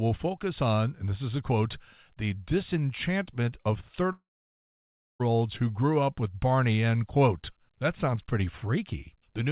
will focus on, and this is a quote, the disenchantment of 30 olds who grew up with Barney, end quote. That sounds pretty freaky. The new